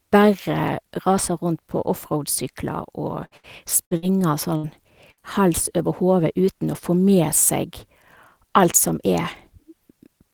bare rase rundt på offroad-sykler og springe sånn hals over hode uten å få med seg alt som er